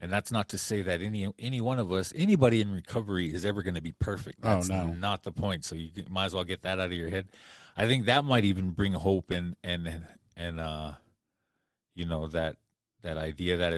And that's not to say that any any one of us, anybody in recovery, is ever going to be perfect. Oh, that's oh, no. not the point. So you might as well get that out of your head. I think that might even bring hope and and and uh, you know that that idea that